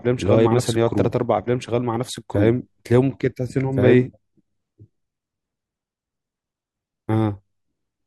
اللي هو مثلا يقعد تلات أربع أفلام شغال مع نفس الكرو فاهم تلاقيهم كده تحس إن هم إيه آه